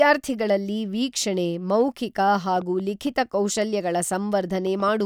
ವಿದ್ಯಾರ್ಥಿಗಳಲ್ಲಿ ವೀಕ್ಷಣೆ, ಮೌಖಿಕ ಹಾಗೂ ಲಿಖಿತ ಕೌಶಲ್ಯಗಳ ಸಂವರ್ಧನೆ